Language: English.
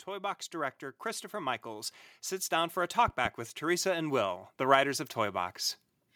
Toybox director Christopher Michaels sits down for a talkback with Teresa and Will, the writers of Toybox.